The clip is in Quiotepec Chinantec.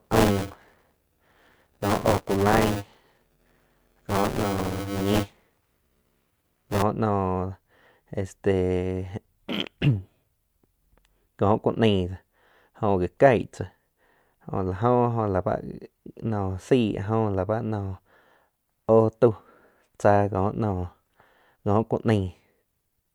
aum ko óh ku laig kó noh ñi, ko noh este kó ku neii dó jí gi caig tzá jo la jó oh la báh noh saig áh jóh la báh óh tau tzáh kóo ku neii.